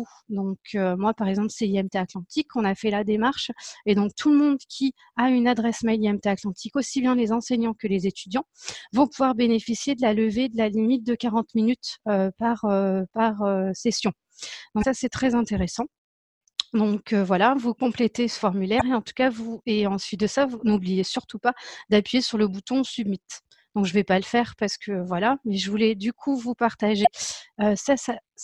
Donc euh, moi par exemple c'est IMT Atlantique, on a fait la démarche et donc tout le monde qui a une adresse mail IMT Atlantique, aussi bien les enseignants que les étudiants, vont pouvoir bénéficier de la levée de la limite de 40 minutes par, par session. Donc ça, c'est très intéressant. Donc voilà, vous complétez ce formulaire et en tout cas vous et ensuite de ça, vous n'oubliez surtout pas d'appuyer sur le bouton submit. Donc je ne vais pas le faire parce que voilà, mais je voulais du coup vous partager cette